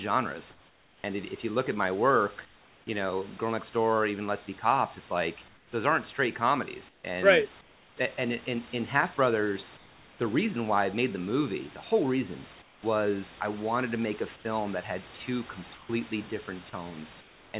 genres and if, if you look at my work you know girl next door even let's be cops it's like those aren't straight comedies and right and in, in Half Brothers, the reason why I made the movie, the whole reason was I wanted to make a film that had two completely different tones and